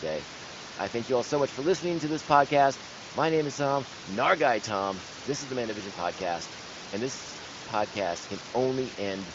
day. I thank you all so much for listening to this podcast. My name is Tom Nargai Tom. This is the MandoVision podcast, and this podcast can only end